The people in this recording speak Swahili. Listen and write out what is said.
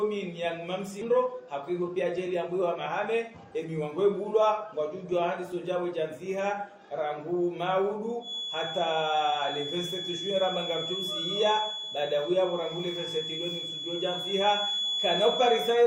ekomin yang mamsi mamro hapigo pia jeli ambuyo wa hamahame emiwangoe bulwa ngwajujwa handi sojawe janziha rangu maudu hata le 27 juin ramanga mtumsiya baada huya burangu le 27 lweni sujo janziha kana uparisai